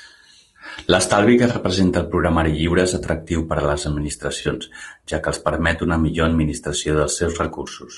L'estalvi que representa el programari lliure és atractiu per a les administracions, ja que els permet una millor administració dels seus recursos.